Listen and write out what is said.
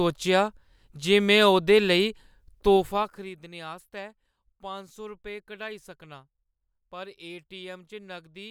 सोचेआ जे मैं ओह्दे लेई तोह्फा खरीदने आस्तै पंज सौ रपेऽ कढाई सकनां। पर ए.टी.ऐम्म. च नगदी